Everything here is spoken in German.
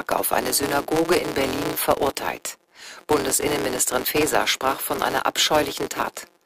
auf eine Synagoge in Berlin verurteilt. Bundesinnenministerin Faeser sprach von einer abscheulichen Tat.